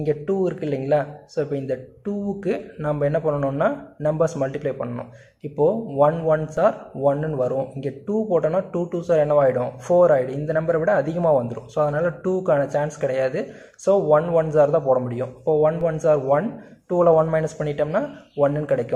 இங்கே டூ இருக்குது இல்லைங்களா ஸோ இப்போ இந்த டூவுக்கு நம்ம என்ன பண்ணணும்னா நம்பர்ஸ் மல்டிப்ளை பண்ணணும் இப்போது ஒன் ஒன் சார் ஒன்னுன்னு வரும் இங்கே டூ போட்டோன்னா டூ டூ சார் என்னவாயிடும் ஃபோர் ஆகிடும் இந்த நம்பரை விட அதிகமாக வந்துடும் ஸோ அதனால் டூக்கான சான்ஸ் கிடையாது ஸோ ஒன் ஒன் சார் தான் போட முடியும் இப்போது ஒன் ஒன் சார் ஒன் டூவில் ஒன் மைனஸ் பண்ணிட்டோம்னா ஒன்றுன்னு கிடைக்கும்